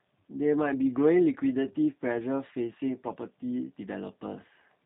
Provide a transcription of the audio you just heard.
there might be growing liquidity pressure facing property developers